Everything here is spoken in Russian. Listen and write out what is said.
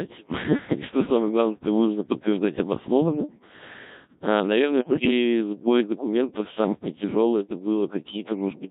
И что самое главное, его нужно подтверждать обоснованно. А, наверное, при сборе документов самое тяжелое это было какие-то, может быть,